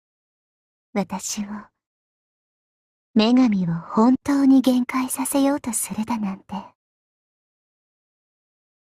私を、女神を本当に限界させようとするだなんて。